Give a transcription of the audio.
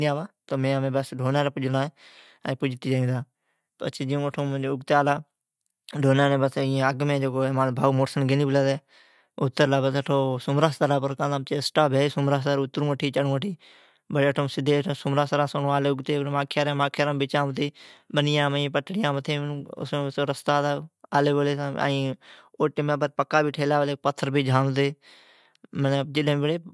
پجلا ہے تمین موٹرسائیکل گیتی آوا۔ اگمین مانجی بھائون موٹرسائیکل گیتی بیلی ھتی ائین مین اترلا سومرا سر، امچی اسٹاپ ہے اٹھی۔ امین اترون اٹھی چڑون اٹھی۔ اٹھوسومراسرا سون سون امی ماکھیاری بچمان ائین پٹڑیا جھلتی۔ اوٹیمان بر روڈبھی نوان ٹھیتا ھوی ائین ککری بھی بچھائوڑی جام ھوی۔ امین